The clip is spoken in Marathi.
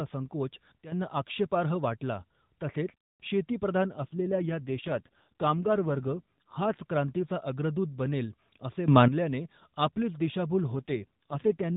संकोच त्यांना आक्षेपार्ह वाटला तसेच शेतीप्रधान असलेल्या या देशात कामगारवर्ग हाच क्रांतीचा अग्रदूत बनेल असे मानल्याने आपलीच दिशाभूल होते असे त्यांनी